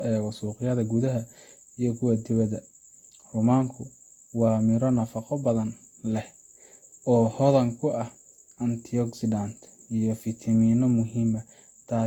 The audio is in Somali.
eego suuqyada gudaha iyo kuwa dibadda. Rumaanku waa midho nafaqo badan leh, oo hodan ku ah antioxidants iyo fiitamiinno muhiim ah,